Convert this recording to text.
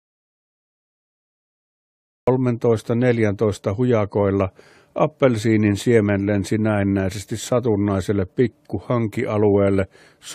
13.14 hujakoilla – appelsiinin siemen lensi näennäisesti satunnaiselle pikkuhankialueelle